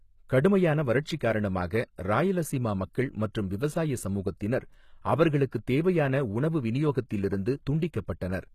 கடுமையான வறட்சி காரணமாக, ராயலசீமா மக்கள் மற்றும் விவசாய சமூகத்தினர், அவர்களுக்குத் தேவையான உணவு விநியோகத்திலிருந்து துண்டிக்கப்பட்டனர்.